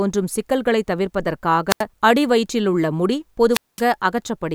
தோன்றும் சிக்கல்களைத் தவிர்ப்பதற்காக அடிவயிற்றிலுள்ள முடி பொதுவாக அகற்றப்படுகிறது.